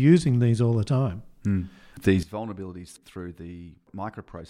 using these all the time. Mm. These vulnerabilities through the microprocessors,